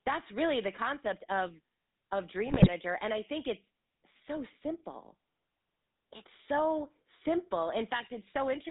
that's really the concept of of Dream Manager. And I think it's so simple. It's so simple. In fact, it's so